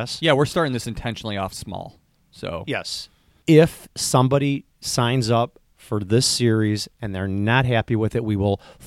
Yeah, we're starting this intentionally off small. So yes, if somebody signs up for this series and they're not happy with it, we will